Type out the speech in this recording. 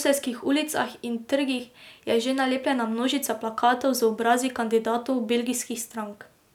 bruseljskih ulicah in trgih je že nalepljena množica plakatov z obrazi kandidatov belgijskih strank.